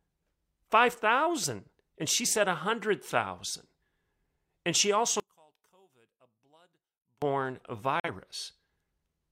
5,000. And she said 100,000. And she also called COVID a blood-borne virus.